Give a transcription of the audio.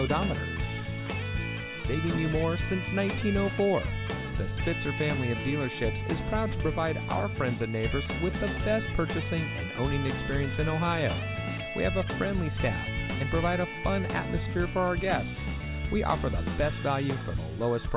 odometer saving you more since 1904. The Spitzer family of dealerships is proud to provide our friends and neighbors with the best purchasing and owning experience in Ohio. We have a friendly staff and provide a fun atmosphere for our guests. We offer the best value for the lowest